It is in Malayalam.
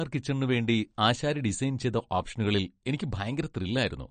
കിച്ചണു വേണ്ടി ആശാരി ഡിസൈൻ ചെയ്ത ഓപ്ഷനുകളിൽ എനിക്ക് ഭയങ്കര ത്രിൽ ആയിരുന്നു.